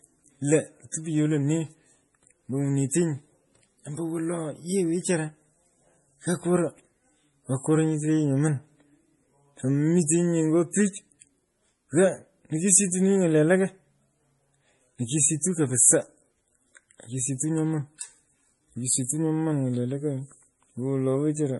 lo topyo lenee ombo nywininyetenyi. Ombowolo yee wechara ghaa koro. ghaa koro nyete le yee nyoman tomemitenyi nye nyi oich. ghaa; nukistunyi wny’ole walaka. nukisitu kabsaa. nukisitu nyoman. nukisitu nyoman. nukisito nyoman ng’ale walaka. ombowolo wechara.